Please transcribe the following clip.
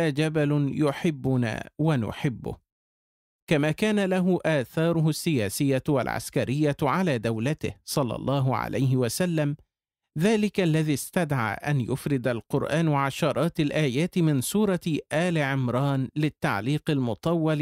جبل يحبنا ونحبه. كما كان له آثاره السياسية والعسكرية على دولته صلى الله عليه وسلم، ذلك الذي استدعى أن يفرد القرآن عشرات الآيات من سورة آل عمران للتعليق المطول